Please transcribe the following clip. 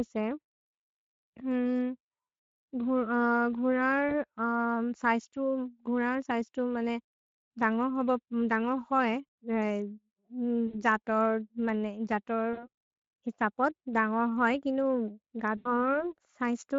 जतर् मन्ने जतर् हिसपत् दन्ग है किनु गधर् सैस्तु